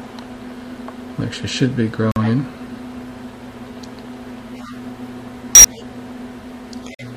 like she should be growing.